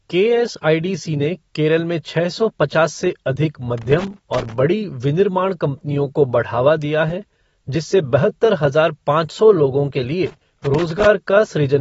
के S I D C ने केरल में छः सौ पचास से अधिक मध्यम और बड़ी विनिर्माण कंपनियों को बढ़ावा दिया है, जिससे बहत्तर हजार पाँच सौ लोगों के लिए रोजगार का सृजन